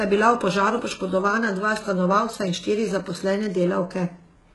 bila v požaru poškodovana dva stanovalca in štiri zaposlene delavke.